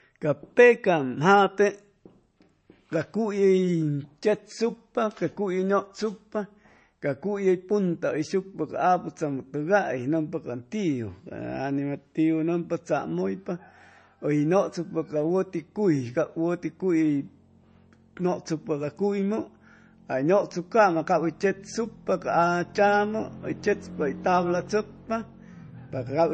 Ca pecam jate ca cuy hʉy chetsucpa ca cuy hʉy nʉchsucpa ca cuy hʉy punta hʉyshucpa a aputzamʉtʉgais nʉmpa can tiu anima tiu nʉmpa tzamʉypa hʉy nʉchsucpa ca wʉti cuy cap wʉti cuy hʉy nʉchsucpa ca cuymʉ hay nʉchsucaam a cap chetsucpa ca achamʉ hʉy chechpa hʉy tabla chʉcpa pa cap